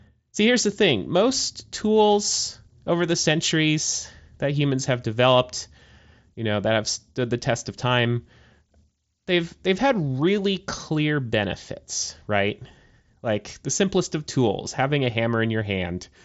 See, here's the thing most tools over the centuries that humans have developed, you know, that have stood the test of time, they've they've had really clear benefits, right? Like the simplest of tools, having a hammer in your hand.